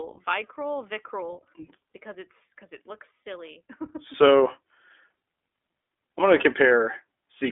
Vicrul, Vicrul, mm. because it's because it looks silly. so I'm gonna compare sequel